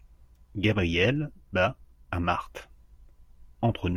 Gabriel bas à Marthe. — Entre